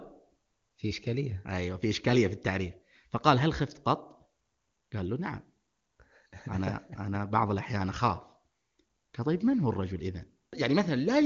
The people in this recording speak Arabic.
في اشكاليه ايوه في اشكاليه في التعريف فقال هل خفت قط؟ قال له نعم انا انا بعض الاحيان اخاف قال طيب من هو الرجل اذا؟ يعني مثلا لا